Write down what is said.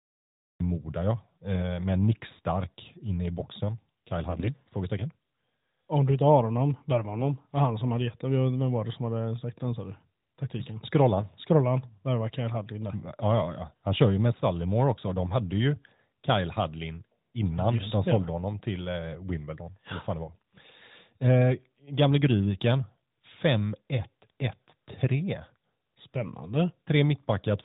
förmodar jag. Eh, med Nick Stark inne i boxen. Kyle Hadley? Frågetecken. Om du inte har honom, värva honom. Han som hade gett den. Vem var det som hade sagt den sa du? Taktiken? Skrollan. Skrollan. Värva Kyle Hadlin där. Mm, ja, ja, ja. Han kör ju med Sallimore också. De hade ju Kyle Hadlin innan Just de det. sålde honom till eh, Wimbledon. Eller fan det var. Eh, Gamle Gryviken 5-1-1-3. Spännande. Tre mittbackar,